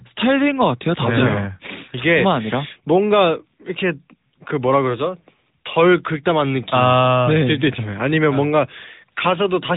스타일인 것 같아요. 다들. 네. 저뿐만 아니라 뭔가 이렇게 그 뭐라 그러죠? 덜 긁다만 느낌 아, 네. 들때 있잖아요. 아니면 뭔가 가서도 다시